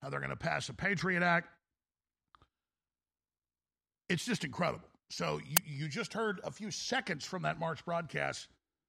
how they're going to pass a Patriot Act. It's just incredible. So you, you just heard a few seconds from that March broadcast